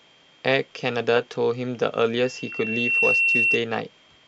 Air Canada told him the earliest he could leave was Tuesday night